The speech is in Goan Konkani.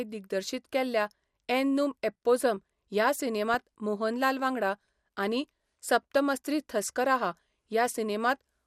दिग्दर्शीत केल्ल्या एननुम एप्पोझम ह्या सिनेमांत मोहनलाल वांगडा आनी सप्तमस्री थस्कराहा ह्या सिनेमांत